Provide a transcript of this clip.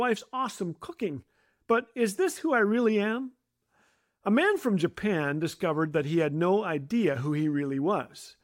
wife's awesome cooking. But is this who I really am? A man from Japan discovered that he had no idea who he really was.